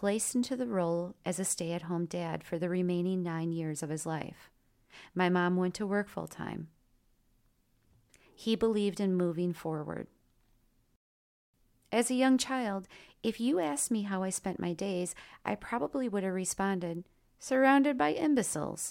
placed into the role as a stay at home dad for the remaining nine years of his life. My mom went to work full time. He believed in moving forward. As a young child, if you asked me how I spent my days, I probably would have responded, surrounded by imbeciles.